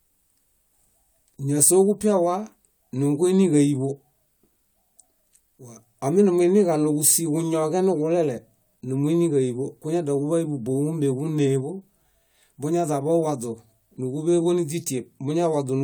Ñásooġupiawa, nínguiniġaiḃo. Óminimuiniġaɭoġusiġuñoġenuġulele, númuiniġaiḃo. Kuñadianiġuḃayuḃubuoġumbeġuneḃo. Buñaźabowaźu, níġuḃeḃoniźitieb, buñawaźu